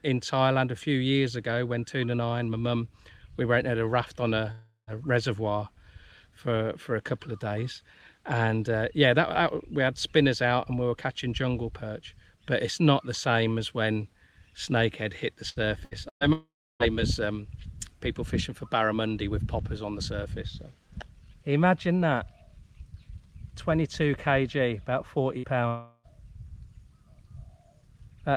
in Thailand a few years ago when Toon and I and my mum we went in a raft on a a reservoir for for a couple of days, and uh, yeah, that, that, we had spinners out and we were catching jungle perch but it's not the same as when snakehead hit the surface. I imagine same as um, people fishing for barramundi with poppers on the surface. So. Imagine that, 22 kg, about 40 pounds. That